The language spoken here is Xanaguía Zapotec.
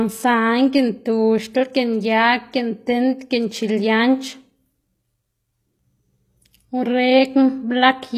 mansan, giꞌn tuxtl, giꞌn yag, giꞌn tind, giꞌn chilianc̲h̲, orengn, blag